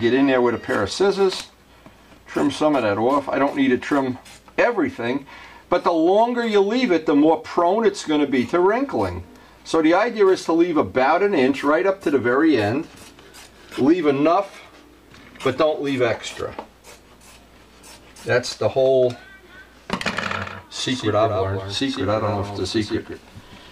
get in there with a pair of scissors, trim some of that off. I don't need to trim everything, but the longer you leave it, the more prone it's going to be to wrinkling. So the idea is to leave about an inch right up to the very end. Leave enough, but don't leave extra. That's the whole uh, secret I've learned. Secret, I don't know if it's a secret.